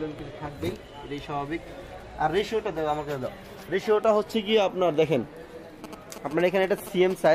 কিছু থাকবেই এটাই স্বাভাবিক আর রেশিওটা দেবে আমাকে দাও রেশিওটা হচ্ছে গিয়ে আপনার দেখেন আপনার এখানে এটা সিএম সাইজ